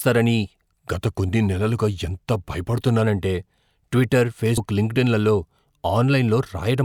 చేస్తారని గత కొన్ని నెలలుగా ఎంత భయపడుతున్నానంటే ట్విట్టర్, ఫేస్బుక్, లింక్డ్ఇన్లలో ఆన్లైన్లో రాయడం